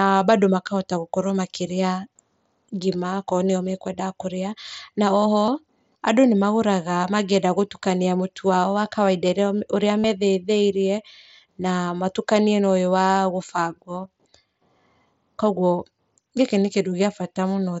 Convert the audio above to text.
bado makahota gũkorwo makĩrĩa ngima okorwo nĩyo makwendaga kũrĩa na oroho andũ nĩ magũraga mangĩenda gũtukania mũtu wao wa kawaida ũrĩa methĩithĩrie na matukanie na ũyũ wa gũbangwo kwoguo gĩkĩ kĩndũ kĩega mũno